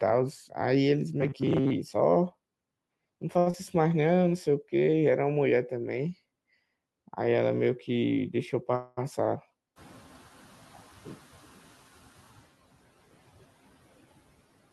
tal. Aí eles meio que só, não faço isso mais não, não sei o quê. Era uma mulher também. Aí ela meio que deixou passar.